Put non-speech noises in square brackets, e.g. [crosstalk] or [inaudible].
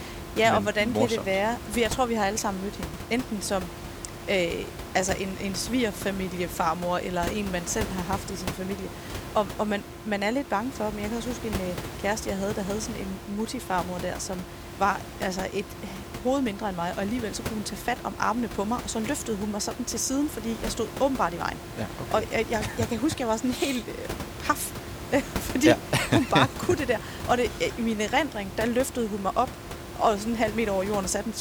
Ja, og hvordan morsomt. kan det være? Jeg tror, vi har alle sammen mødt hende. Enten som øh, altså en, en svigerfamiliefarmor, eller en, man selv har haft i sin familie. Og, og man, man er lidt bange for, men jeg kan også huske en øh, kæreste, jeg havde, der havde sådan en mutifarmor der, som var altså et øh, hoved mindre end mig, og alligevel så kunne hun tage fat om armene på mig, og så løftede hun mig sådan til siden, fordi jeg stod åbenbart i vejen. Ja, okay. Og øh, jeg, jeg kan huske, jeg var sådan helt øh, paf, øh, [laughs] fordi ja. hun bare kunne det der. Og det, øh, i min erindring, der løftede hun mig op, og sådan en halv meter over jorden og satte den. Det